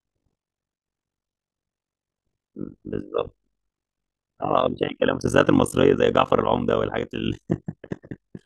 بالظبط اه آه، مش اي كلام المسلسلات المصريه زي جعفر العمده والحاجات ال...